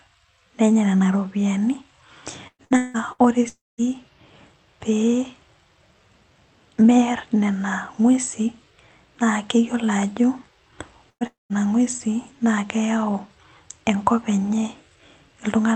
nenya nonabripiyani na ore pemear nona ngwesi na keyiolo ajo ore nona ngwesi nakeyau enkop enye ltunganak